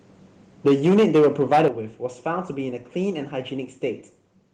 the unit they were provided with was found to be in a clean and hygienic state